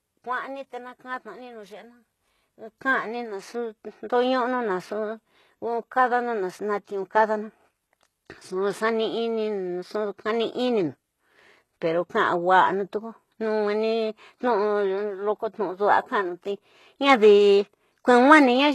kuiñani te ña kani ñu yeñe ña kagani nxu nduniñuna, nxu kadanu, ña tiyi kadanu nxu xanininu, pero ñaa wañanu tuku no ñueni tinuñu loko tinuñu dua kanu te ñadi kunguani ña